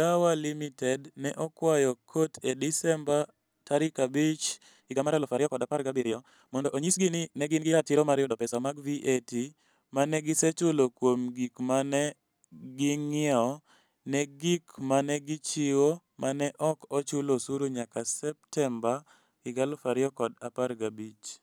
Dawa Ltd ne okwayo kot e Desemba 5, 2017, mondo onyisgi ni ne gin gi ratiro mar yudo pesa mag VAT, ma ne gisechulo kuom gik ma ne ging'iewo ne gik ma ne gichiwo ma ne ok ochul osuru nyaka Septemba 2015.